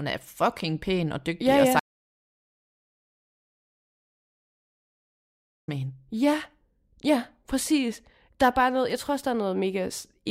Hun er fucking pæn og dygtig ja, ja. og sej med hende. Ja, ja, præcis. Der er bare noget, jeg tror også, der er noget mega